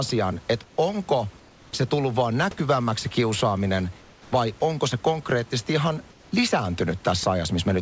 asian, että onko se tullut vaan näkyvämmäksi kiusaaminen vai onko se konkreettisesti ihan lisääntynyt tässä ajassa, missä me nyt